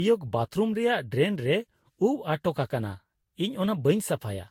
ᱤᱭᱚᱠ! Bathroom ᱨᱮᱭᱟᱜ drain ᱨᱮ ᱩᱯ ᱟᱴᱚᱠ ᱟᱠᱟᱱᱼᱟ ᱾ ᱤᱧ ᱚᱱᱟ ᱵᱟᱹᱧ ᱥᱟᱯᱷᱟᱭᱟ ᱾